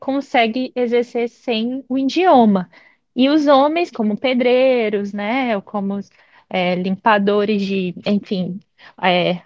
consegue exercer sem o idioma. E os homens, como pedreiros, né? Ou como é, limpadores de, enfim, é,